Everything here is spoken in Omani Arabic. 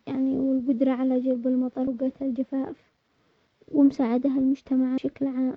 يعني، والقدرة على جلب المطر اوقات الجفاف، ومساعدة هالمجتمعات بشكل عام،